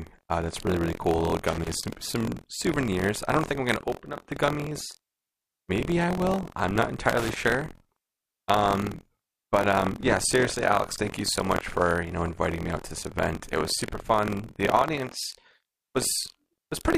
Uh, that's really really cool. Little gummies, some, some souvenirs. I don't think I'm gonna open up the gummies. Maybe I will. I'm not entirely sure. Um, but um, yeah, seriously, Alex, thank you so much for you know inviting me out to this event. It was super fun. The audience was was pretty